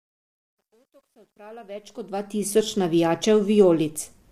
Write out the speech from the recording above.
Na Otok se odpravlja več kot dva tisoč navijačev vijolic.